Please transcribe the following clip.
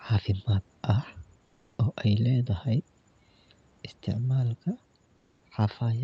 cafimadh ah o ey ledhahay isticmalka xafaayafa